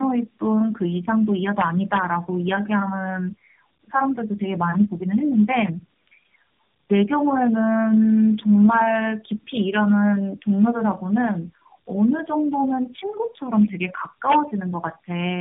뿐 그 이상도 이하도 아니다라고 이야기하는 사람들도 되게 많이 보기는 했는데, 내 경우에는 정말 깊이 일하는 동료들하고는 어느 정도는 친구처럼 되게 가까워지는 것 같아.